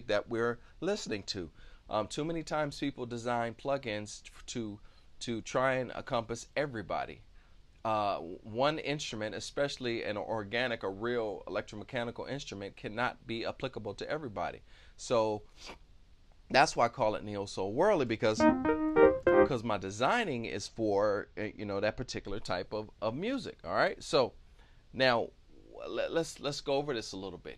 that we're listening to. Um, too many times people design plugins to to try and encompass everybody. Uh, one instrument, especially an organic or real electromechanical instrument, cannot be applicable to everybody. So that's why I call it neo soul whirly because because my designing is for eh, you know that particular type of, of music. All right, so now let, let's let's go over this a little bit